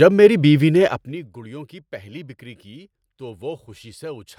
جب میری بیوی نے اپنی گڑیوں کی پہلی بِکری کی تو وہ خوشی سے اچھل